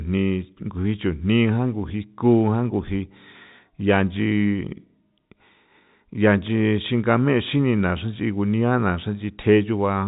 chujni nguji chujni jan nguji kun jan nguji ya nchi ya nchi xinga mee xranch'i gunia na xranch'i thjeyugua